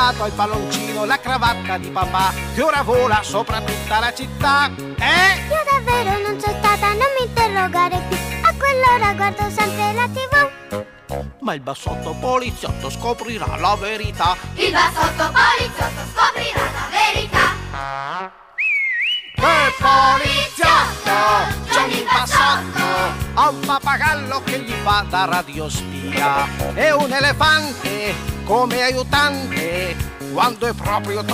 al palloncino la cravatta di papà che ora vola sopra tutta la città? Eh? Io davvero non c'è stata, non mi interrogare più. A quell'ora guardo sempre la tv. Ma il bassotto poliziotto scoprirà la verità. Il bassotto poliziotto scoprirà la verità. Che poliziotto! il Bassotto! a un pappagallo che gli fa da radiospia e un elefante come aiutante quando è proprio